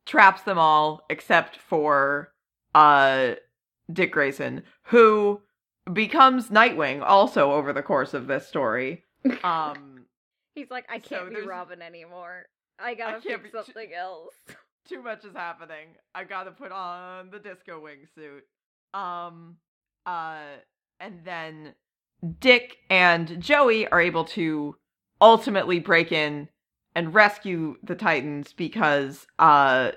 traps them all except for uh Dick Grayson, who becomes Nightwing also over the course of this story. Um He's like, I can't so be Robin anymore. I gotta I something too, else. Too much is happening. I gotta put on the disco wing Um uh, and then Dick and Joey are able to ultimately break in and rescue the Titans because uh,